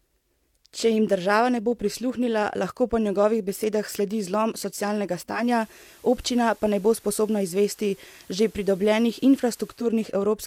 Če jim država ne bo prisluhnila, lahko po njegovih besedah sledi zlom socialnega stanja, občina pa ne bo sposobna izvesti že pridobljenih infrastrukturnih evropskih